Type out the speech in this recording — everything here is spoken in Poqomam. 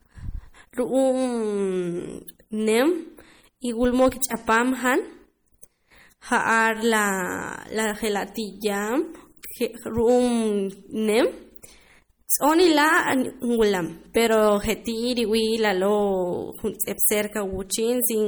ru'uum nim y wulmood kich'apam han ja'ar laa la je'la ti'yaam je' ru'uum nim tz'oo' nila' nwilam pero je'tii' riwii' laloo' juntz'ep cerca reh wuchin si